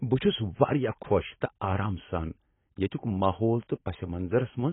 بہٕ چھس واریاہ خوش تہٕ آرام سان، ییتیک ماحول تہ پس منظرس منز